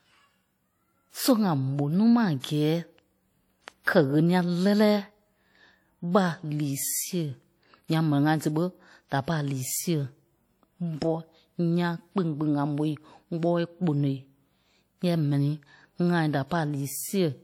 So ŋa mò núu ma a gɛ́ɛ kɛ̀ ɣéniɛ lɛ́lɛɛ ɓa lii sêe, ǹyaŋ m̀ɛni ŋai tí ɓé a pâ a lii sêe ḿbɔ ńyãa kpîŋ kpîŋ ŋa môi ŋ́gbɔɔi kponôi. Kɛ́ɛ m̀ɛni ŋai da pâ a lii sêe